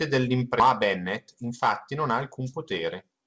dell'Impresa, Noah Bennet, infatti non ha alcun potere.